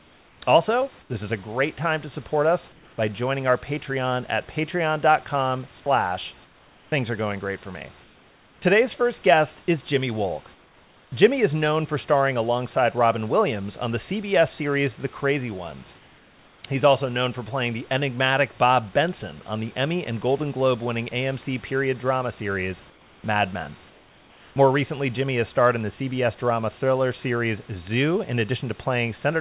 Also, this is a great time to support us by joining our Patreon at patreon.com slash thingsaregoinggreatforme. Today's first guest is Jimmy Wolk. Jimmy is known for starring alongside Robin Williams on the CBS series The Crazy Ones. He's also known for playing the enigmatic Bob Benson on the Emmy and Golden Globe winning AMC period drama series Mad Men. More recently, Jimmy has starred in the CBS drama thriller series Zoo, in addition to playing Senator